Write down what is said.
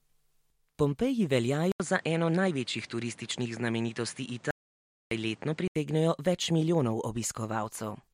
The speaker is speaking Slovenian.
Pompeji veljajo za eno največjih turističnih znamenitosti Italije, saj letno pritegnejo več milijonov obiskovalcev.